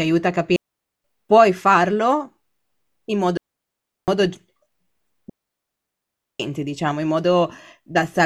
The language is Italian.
aiuta a capire, puoi farlo in modo, modo mh, intelligente, diciamo, in modo da,